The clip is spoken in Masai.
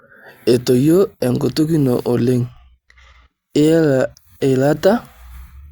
Etoyio enkutuk ino oleng iela eilata.